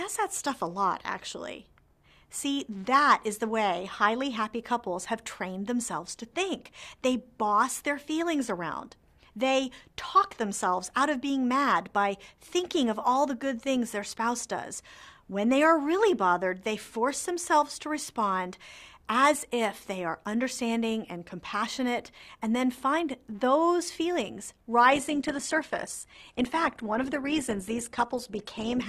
does that stuff a lot, actually. See, that is the way highly happy couples have trained themselves to think. They boss their feelings around. They talk themselves out of being mad by thinking of all the good things their spouse does. When they are really bothered, they force themselves to respond as if they are understanding and compassionate, and then find those feelings rising to the surface. In fact, one of the reasons these couples became